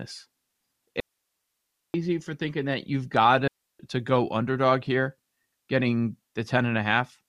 this. crazy for thinking that you've got to go underdog here, getting the 10 and a half?